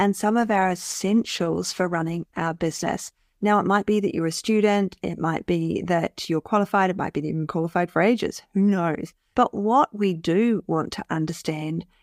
and some of our essentials for running our business. Now, it might be that you're a student, it might be that you're qualified, it might be that you've been qualified for ages, who knows? But what we do want to understand